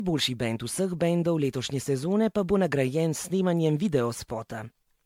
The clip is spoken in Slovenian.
Najboljši bend vseh bendov letošnje sezone pa bo nagrajen s snemanjem videospota!